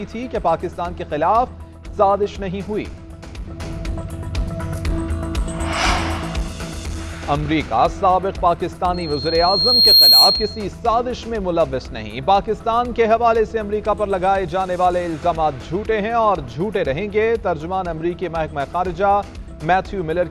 की थी कि पाकिस्तान के खिलाफ साजिश नहीं हुई अमरीका सबक पाकिस्तानी वजर अजम के खिलाफ किसी साजिश में मुलवस नहीं पाकिस्तान के हवाले से अमरीका पर लगाए जाने वाले इल्जाम झूठे हैं और झूठे रहेंगे तर्जमान अमरीकी महकमा खारजा मैथ्यू मिलर